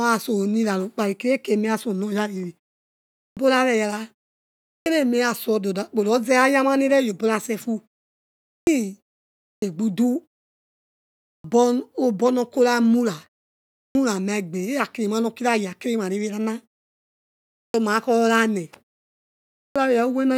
nosonila lokpa ekele nosonaya whewe obola eyala ekolemaya so ododa kpo luso oyamanayobola ereegbogbudu lagabo naleola emulamahe ogbe nohakile mahu khomakhowana uwele